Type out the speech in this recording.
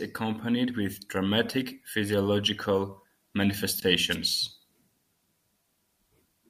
accompanied with "dramatic physiological manifestations".